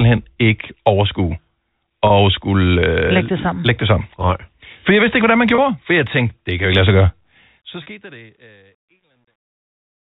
ikke overskue og skulle... Øh, lægge det sammen. Lægge det sammen. Nej. For jeg vidste ikke, hvordan man gjorde, for jeg tænkte, det kan jeg ikke lade sig gøre. Så skete der det øh, en eller anden dag, hvor